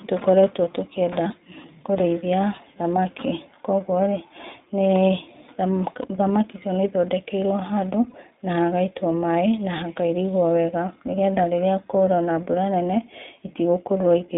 tũkoretwo tũkĩenda kũreĩthĩa thamaki kwogwo thamaki icio nĩ ithondekerwo na hagaĩtwo maĩ na hakairĩgwo wega nĩ getha rĩrĩa kwaura ona bũra nene itĩgũkorwo